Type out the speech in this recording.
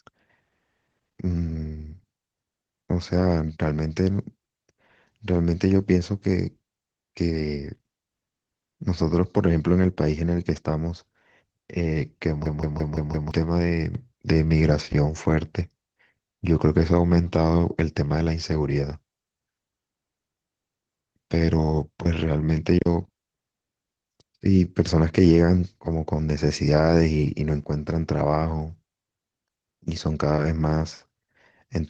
Mm, o sea, realmente, realmente yo pienso que, que nosotros, por ejemplo, en el país en el que estamos, eh, que hemos tema de, de migración fuerte, yo creo que eso ha aumentado el tema de la inseguridad. Pero pues realmente yo Y personas que llegan como con necesidades y, y no encuentran trabajo y son cada vez más.